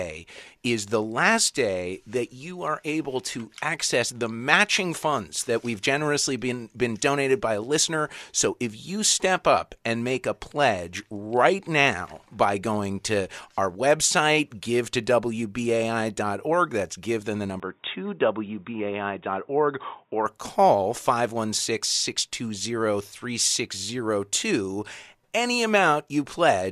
day, is the last day that you are able to access the matching funds that we've generously been, been donated by a listener. So if you step up and make a pledge right now by going to our website, give to WBAI.org, that's give then the number two WBAI.org, or call 516 620 3602. Any amount you pledge